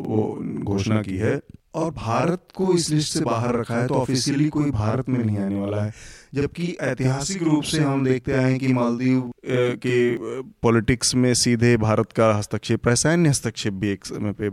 वो घोषणा की है और भारत को इस लिस्ट से बाहर रखा है तो ऑफिशियली कोई भारत में नहीं आने वाला है जबकि ऐतिहासिक रूप से हम देखते आए हैं कि मालदीव के पॉलिटिक्स में सीधे भारत का हस्तक्षेप रहा सैन्य हस्तक्षेप भी एक समय पे